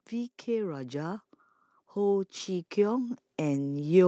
V K Rajah Ho Chee Kong and Yeo